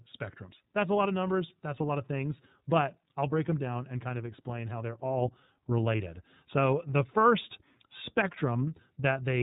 spectrums. That's a lot of numbers, that's a lot of things, but I'll break them down and kind of explain how they're all related. So the first spectrum that they